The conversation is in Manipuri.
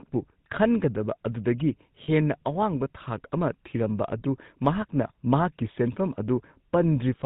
ꯈꯟꯒꯗꯕ ꯑꯗꯨꯗꯒꯤ ꯍꯦꯟꯅ ꯑꯋꯥꯡꯕ ꯊꯥꯛ ꯑꯃ ꯊꯤꯔꯝꯕ ꯑꯗꯨ ꯃꯍꯥꯛꯅ ꯃꯍꯥꯛꯀꯤ ꯁꯦꯟꯐꯝ ꯑꯗꯨ ꯄꯟꯗ꯭ꯔꯤ